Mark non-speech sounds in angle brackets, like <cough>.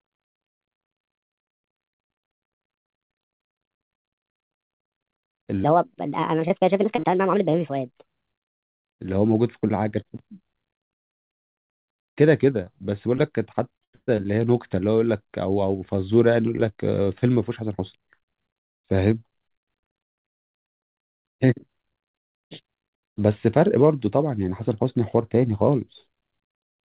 اللي هو ب- انا شايف كده شايف الناس كانت بتتعامل معاه معامله بيومي فؤاد اللي هو موجود في كل حاجه كده كده بس بقول لك كانت حتى اللي هي نكته اللي هو يقول لك او او فزوره يعني يقول لك آه، فيلم ما فيهوش حسن حسني فاهم <laughs> بس فرق برضو طبعا يعني حسن حسني حوار تاني خالص